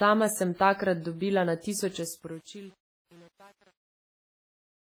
Sama sem takrat dobila na tisoče sporočil in od takrat se šalim na svoj